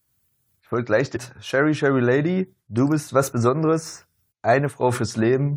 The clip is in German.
ich wollte gleich mit Sherry, Sherry Lady, du bist was Besonderes, eine Frau fürs Leben